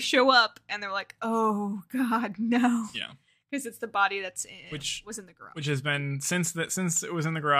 show up and they're like, "Oh God, no!" Yeah. Because it's the body that's in, which was in the garage, which has been since that since it was in the